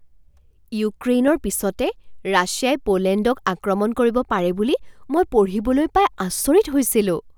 ইউক্ৰেইনৰ পিছতে ৰাছিয়াই পোলেণ্ডক আক্ৰমণ কৰিব পাৰে বুলি মই পঢ়িবলৈ পাই আচৰিত হৈছিলো।